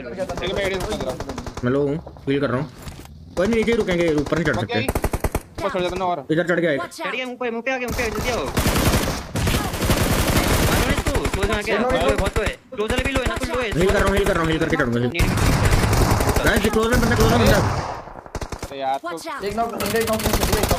हैं ऊपर चढ़ जाता ना और इधर चढ़ गया एक चढ़ गया मुंह पे मुंह पे आ गया मुंह पे जल्दी आओ मारो इसको क्लोज आ गया बहुत तो है क्लोजर भी लो है ना कुछ लो है हील कर रहा हूं हील कर रहा हूं हील करके चढ़ूंगा गाइस ये क्लोज में बंदा क्लोज बंदा अरे यार तो एक नॉक एक नॉक